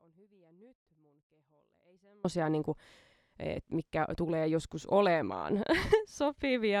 semmoisia niin et mikä tulee joskus olemaan sopivia,